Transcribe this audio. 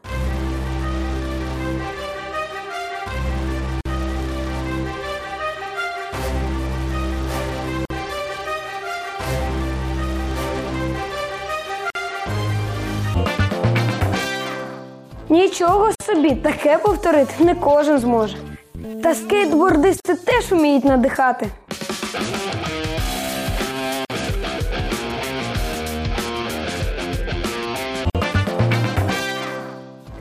Нічого собі, таке повторити не кожен зможе. Та скейтбордисти теж вміють надихати.